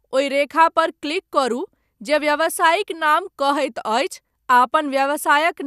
ओहि रेखा पर क्लिक करू जे 'व्यावसायिक नाम' कहैत अछि आ अपन व्यवसायक